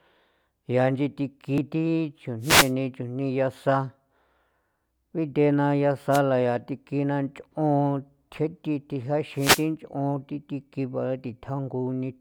yaa inchi thiki thi chujneni chujni yasa binthena yasa la thikina nch'on chje'e thi thijaixin thi nch'on thi thiki ba thi thjango nithjo.